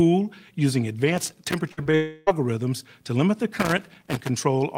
cool using advanced temperature-based algorithms to limit the current and control